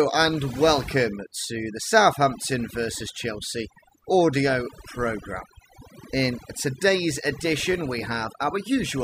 and welcome to the Southampton versus Chelsea audio programme. In today's edition, we have our usual